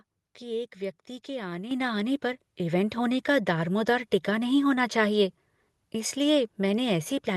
कि एक व्यक्ति की आने, न आने पर इवेंट होने का दारमोदार टिका नहीं होना चाहिए, इसलिए मैंने ऐसी